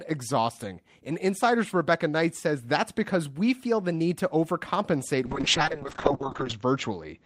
exhausting. And Insider's Rebecca Knight says that's because we feel the need to overcompensate when chatting with coworkers virtually.